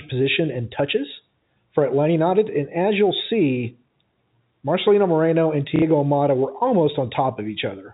position and touches for Atlanta United. And as you'll see, Marcelino Moreno and Thiago Almada were almost on top of each other